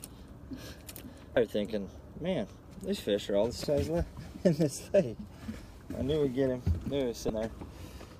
probably thinking, man, these fish are all the same size in this lake. I knew we'd get him. I knew he was sitting there